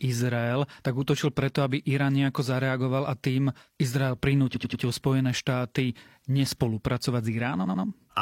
Izrael, tak útočil preto, aby Irán nejako zareagoval a tým Izrael prinútil Spojené štáty nespolupracovať s Iránom?